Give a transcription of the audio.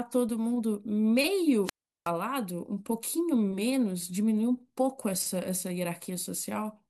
todo mundo meio igualado, um pouquinho menos, diminuir um pouco essa, essa hierarquia social?